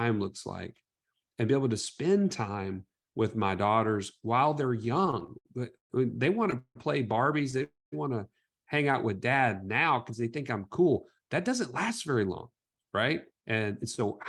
looks like and be able to spend time with my daughters while they're young. They want to play Barbies, they want to hang out with dad now because they think I'm cool. That doesn't last very long, right? And, and so